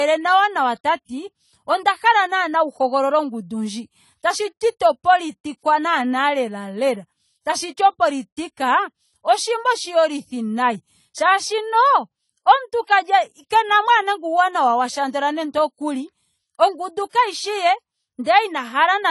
nawa nawa tati onda hala naana wu hogolole ongundu ndji. Tshiti to politikwa naana lela lela. Tashiti opolitika oshinima oshiyolithi nayi. Shaashino omuntu kali en- kenamo nando uuwanawa washa andola nokuli. Ongundu kayishi ye ndele ina hala